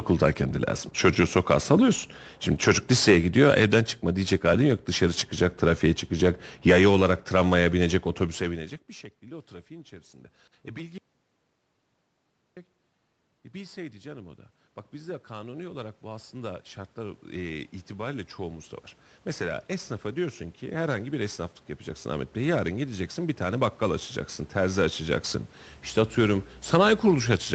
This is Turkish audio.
Ortaokuldayken de lazım. Çocuğu sokağa salıyorsun. Şimdi çocuk liseye gidiyor. Evden çıkma diyecek halin yok. Dışarı çıkacak, trafiğe çıkacak. Yaya olarak tramvaya binecek, otobüse binecek. Bir şekliyle o trafiğin içerisinde. E bilgi bilecek? E bilseydi canım o da. Bak bizde kanuni olarak bu aslında şartlar e, itibariyle çoğumuzda var. Mesela esnafa diyorsun ki herhangi bir esnaflık yapacaksın Ahmet Bey. Yarın gideceksin bir tane bakkal açacaksın, terzi açacaksın. İşte atıyorum sanayi kuruluşu açacaksın.